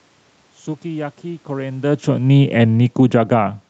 Sukiyaki Coriander Chutney and Nikujaga